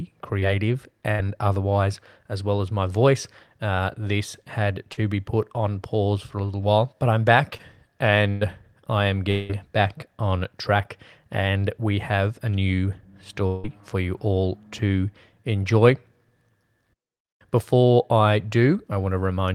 creative and otherwise, as well as my voice. Uh, this had to be put on pause for a little while, but I'm back and I am getting back on track. And we have a new story for you all to enjoy. Before I do, I want to remind